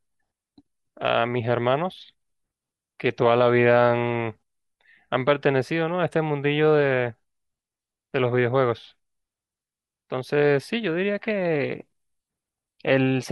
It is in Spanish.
a mis hermanos que toda la vida han, han pertenecido, ¿no? a este mundillo de de los videojuegos. Entonces, sí, yo diría que el